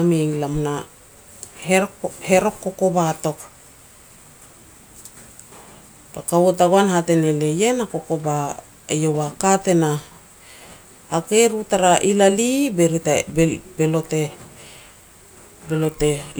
Yameng, lam na herok-herok kokova tok. Be kaua tagoan e hat e ne lia, "Ien a kokova, eiau a ka tena hakei ru tara ilali be ri te, be lo te-be lo te